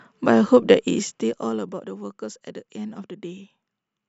but I hope that it's still all about the workers at the end of the day